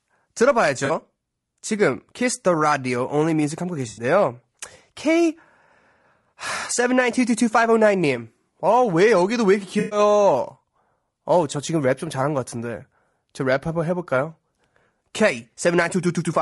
들어봐야죠. 지금 키스 더 라디오 온리 뮤직 함께 계신데요. K 7 9 2 2 2 5 0 9님 어, 왜 여기도 왜 이렇게 길어요? 어, 저 지금 랩 좀 잘한 것 같은데. 저 랩 한번 해볼까요? K 792222509님.